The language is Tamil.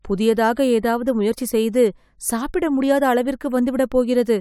புதியதாக ஏதாவது முயற்சி செய்து சாப்பிட முடியாத அளவிற்கு வந்துவிட போகிறது.